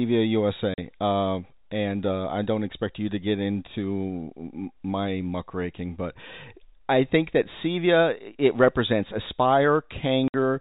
cva usa uh, um, and uh, i don't expect you to get into my muckraking but I think that Sevia it represents Aspire, Kanger,